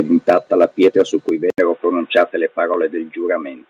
ed intatta la pietra su cui vennero pronunciate le parole del giuramento.